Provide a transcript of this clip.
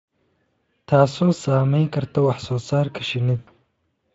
taasoo saameyn karta wax soo saarka shinnida.